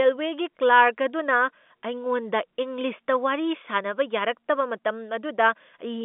ꯔꯦꯜꯋꯦꯒꯤ ꯀ꯭ꯂꯥꯔꯛ ꯑꯗꯨꯅ ꯑꯩꯉꯣꯟꯗ ꯏꯪꯂꯤꯁꯇ ꯋꯥꯔꯤ ꯁꯥꯅꯕ ꯌꯥꯔꯛꯇꯕ ꯃꯇꯝ ꯑꯗꯨꯗ ꯑꯩ